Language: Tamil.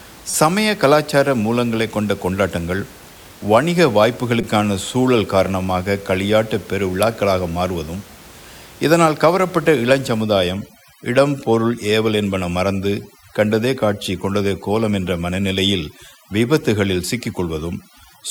சமய கலாச்சார மூலங்களை கொண்ட கொண்டாட்டங்கள் வணிக வாய்ப்புகளுக்கான சூழல் காரணமாக களியாட்ட பெருவிழாக்களாக மாறுவதும் இதனால் கவரப்பட்ட இளஞ்சமுதாயம் இடம் பொருள் ஏவல் என்பன மறந்து கண்டதே காட்சி கொண்டதே கோலம் என்ற மனநிலையில் விபத்துகளில் சிக்கிக்கொள்வதும்